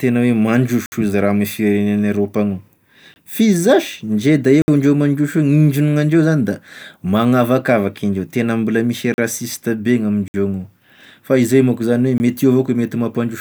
tena hoe mandroso izy raha ame firegnena Eropa agny f'izy zash, ndre da eo ndreo mandroso i gn'ino indro gnindreo zany da magnavakavak'indreo tena mbola tena misy e rasista be gn'amindreo agny fa izay manko zany, mety izay koa mampandroso